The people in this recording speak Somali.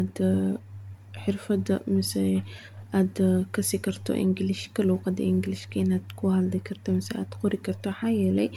xirfada ad kasi kartoh engliska luqada englishka ina ku hadli karto masah ad qori karto maxa yale